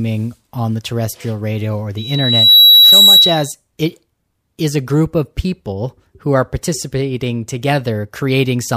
on the terrestrial radio or the internet so much as it is a group of people who are participating together creating